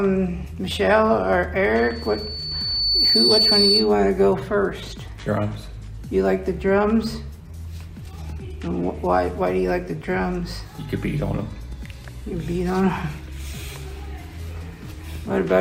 um, Michelle or Eric, what, who, which one do you want to go first? Drums. You like the drums? And wh why, why do you like the drums? You could beat on them. You beat on them. What about